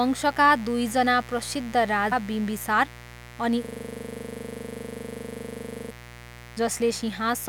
वंशका दुईजना प्रसिद्ध राजा बिम्बीसार अनि जसले सिंहासनमा